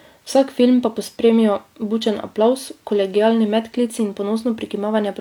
Vsak film pa pospremijo bučen aplavz, kolegialni medklici in ponosno prikimavanje